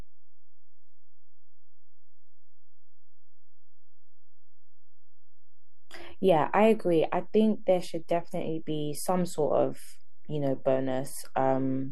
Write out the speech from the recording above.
yeah, I agree. I think there should definitely be some sort of, you know, bonus. Um,